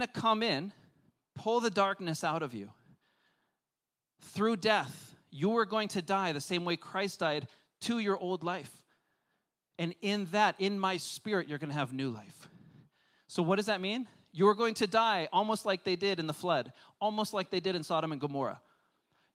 to come in, pull the darkness out of you. Through death, you were going to die the same way Christ died to your old life. And in that, in my spirit, you're going to have new life. So, what does that mean? You are going to die almost like they did in the flood, almost like they did in Sodom and Gomorrah.